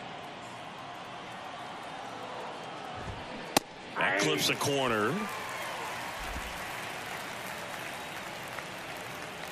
clips the corner.